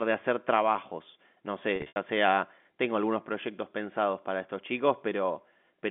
de hacer trabajos, no sé, ya sea, tengo algunos proyectos pensados para estos chicos, pero,